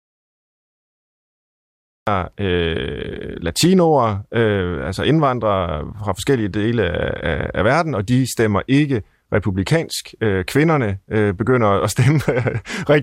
i flere øh, latinoer, øh, altså indvandrere fra forskellige dele af, af, af verden, og de stemmer ikke republikansk. Øh, kvinderne øh, begynder at stemme